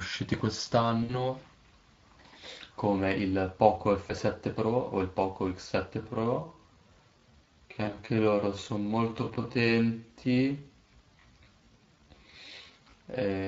usciti quest'anno, come il Poco F7 Pro o il Poco X7 Pro, che anche loro sono molto potenti,